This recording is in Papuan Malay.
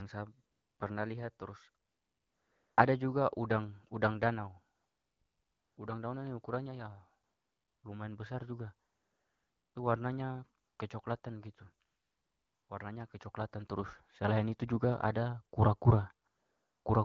yang sa pernah lihat. Terus ada juga udang, udang danau. Udang danau ini ukurannya lumayan besar juga. Itu warnanya kecoklatan begitu- warnanya kecoklatan. Terus selain itu juga ada kura-kura, kura-kura